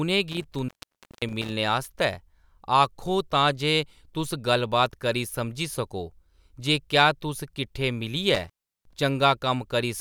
उʼनें गी मिलने आस्तै आखो तां जे तुस गल्ल-बात करी समझी सको जे क्या तुस कट्ठे मिलियै चंगा कम्म करी